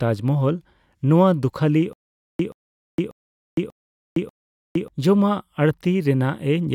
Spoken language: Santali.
ᱢᱚᱢᱛᱟᱡᱽ ᱢᱟᱦᱚᱞ ᱱᱚᱣᱟ ᱫᱩᱠᱷᱟᱹᱞᱤ ᱡᱚᱢᱟᱜ ᱟᱹᱲᱛᱤ ᱨᱮᱱᱟᱜ ᱮ ᱧᱮᱞ